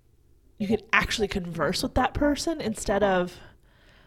you could actually converse with that person instead of,